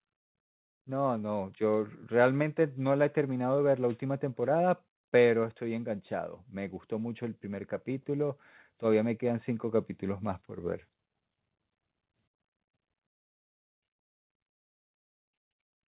No, no, yo realmente no la he terminado de ver la última temporada, pero estoy enganchado. Me gustó mucho el primer capítulo, todavía me quedan cinco capítulos más por ver.